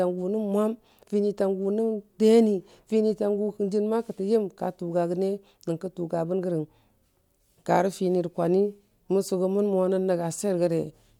nən mwam, finitangʊ nən deni finitangʊ jən ma kətə yəm ka tʊgʊ gəne nyənkə tʊ ga bən gərəng karə fini nə kwano mən sʊgʊ mən mo nən nənya swer gəre